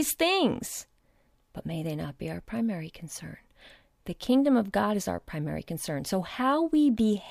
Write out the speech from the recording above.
things. But may they not be our primary concern. The kingdom of God is our primary concern. So how we